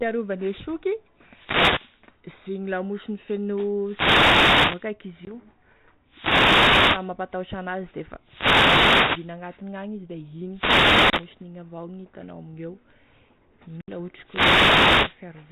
fiarovane soky, sy igny lamosiny feno silosilo igny avao kaiky izy io, laha ohatry ki misy raha mampatahotry an'azy defa miviny agn'atiny gn'agny izy da igny igny e lamosiny igny avao gn'hitanao amigneo igny la ohatry ka hoe, zay avao e fiarovany.